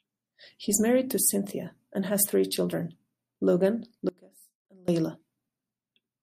He is married to Cynthia and has three children: Logan, Layla.